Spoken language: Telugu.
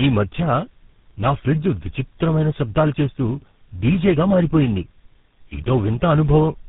ఈ మధ్య నా ఫ్రిడ్జ్ విచిత్రమైన శబ్దాలు చేస్తూ డీజేగా మారిపోయింది. ఇదో వింత అనుభవం!